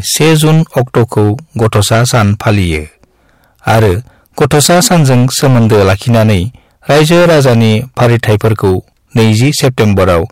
1 जुन अक्ट'खौ गथ'सा सान फालियो, आरो गथ'सा सानजों सोमोन्दो लाखिनानै रायजो-राजानि फालिथाइफोरखौ 20 सेप्टेम्बराव